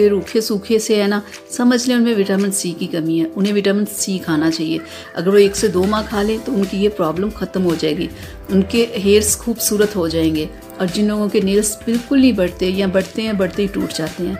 रूखे सूखे से है ना समझ लें उनमें विटामिन सी की कमी है उन्हें विटामिन सी खाना चाहिए अगर वो एक से दो माह खा लें तो उनकी ये प्रॉब्लम ख़त्म हो जाएगी उनके हेयर्स खूबसूरत हो जाएंगे और जिन लोगों के नेल्स बिल्कुल नहीं बढ़ते या बढ़ते हैं बढ़ते ही टूट जाते हैं